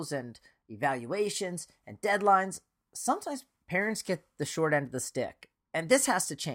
and evaluations and deadlines, sometimes parents get the short end of the stick. And this has to